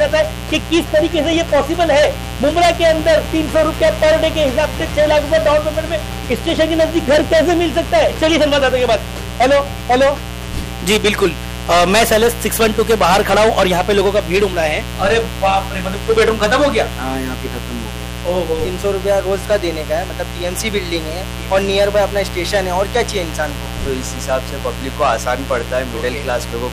चाहता है कि किस तरीके से ये पॉसिबल है मुमरा के अंदर तीन सौ रुपया पर डे के हिसाब से छह लाख रुपए डाउन पेमेंट में स्टेशन के नजदीक घर कैसे मिल सकता है चलिए संवाददाता के पास हेलो हेलो जी बिल्कुल मैं सेलेस सिक्स वन टू के बाहर खड़ा हूँ और यहाँ पे लोगों का भीड़ उमड़ा है अरे बाप रे मतलब टू बेडरूम खत्म हो गया हाँ यहाँ पे खत्म हो गया तीन सौ रुपया रोज का देने का है मतलब टीएमसी बिल्डिंग है और नियर बाय अपना स्टेशन है और क्या चाहिए इंसान को तो इस हिसाब से पब्लिक को आसान पड़ता है मिडिल क्लास लोगों